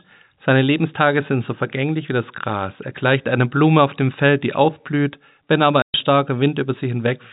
seine Lebenstage sind so vergänglich wie das Gras. Er gleicht einer Blume auf dem Feld, die aufblüht, wenn aber starker Wind über sie hinwegfegt,